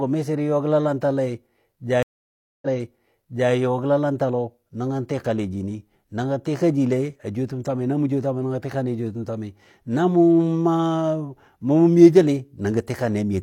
ga miso də yɔ gəlalantale, ja yɔ gəlalantalɔ nəngɔ tikali jini. Nəngɔ tika jile a jwiyetəm twmami, na mʊ jwiye twami nəngɔ tikanle. Na mʊ ma miyo jəli nəngɔ tikanle miyotəm